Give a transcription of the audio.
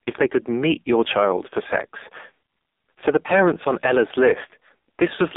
if they could meet your child for sex. For the parents on Ella's list, this was